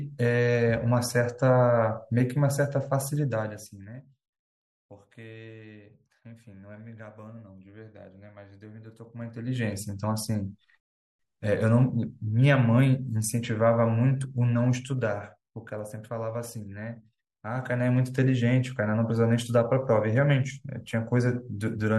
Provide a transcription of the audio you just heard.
é, uma certa... meio que uma certa facilidade, assim, né? Porque, enfim, não é me gabando, não, de verdade, né? Mas Deus me dotou com uma inteligência. Então, assim, É, eu não, minha mãe incentivava muito o não estudar, porque ela sempre falava assim, né? Ah, o Kainan é muito inteligente, o Kainan não precisa nem estudar para a prova. E realmente, né, tinha coisa du- durante